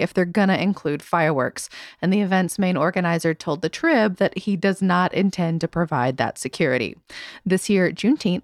if they're going to include fireworks. And the event's main organizer told the Trib that he does not intend to provide that security. This year, Juneteenth